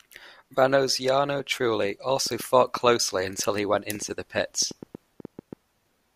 Renault's Jarno Trulli also fought closely until he went into the pits.